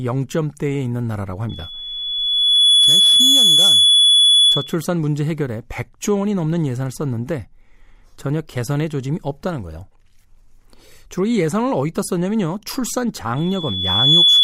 0점대에 있는 나라라고 합니다. 지난 10년간 저출산 문제 해결에 100조 원이 넘는 예산을 썼는데 전혀 개선의 조짐이 없다는 거예요. 주로 이 예산을 어디다 썼냐면요. 출산 장려금, 양육